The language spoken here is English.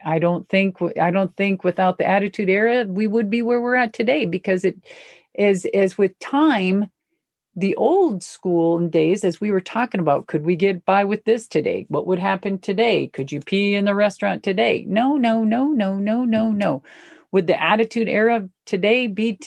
I don't think I don't think without the attitude era we would be where we're at today because it is as with time, the old school days as we were talking about, could we get by with this today? What would happen today? Could you pee in the restaurant today? No, no, no, no, no, no, no. Would the attitude era today be